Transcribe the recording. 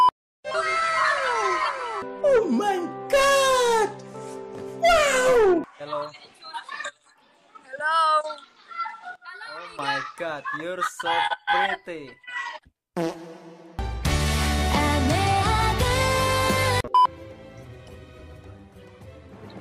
Hello. Hello. Oh my god, you're so pretty.